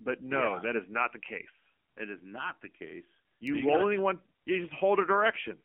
But no, yeah. that is not the case. That is not the case. You, you want you just hold a direction.